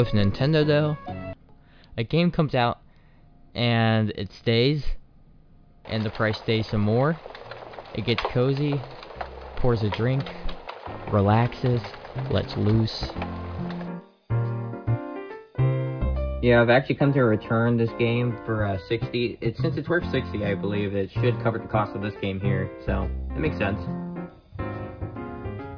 With Nintendo though, a game comes out and it stays and the price stays some more. It gets cozy, pours a drink, relaxes, lets loose. Yeah, I've actually come to return this game for uh, 60. It, since it's worth 60, I believe, it should cover the cost of this game here, so it makes sense.